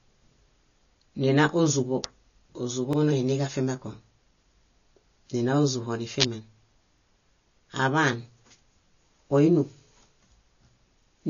nina ózuho, ózuḃo noini kafimẽko, źina ózuho nifimen. Aḃaan óinum